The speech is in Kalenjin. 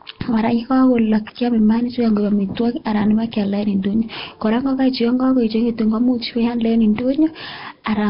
akora yekokolok kyome maainichukan koik amitwokik alan ibakyalda en indonyo, kora ng'okaichu yongokoechekitu komuch iwealde en ndonyon alan